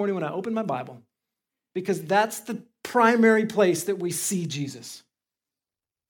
morning when I opened my Bible, because that's the primary place that we see Jesus.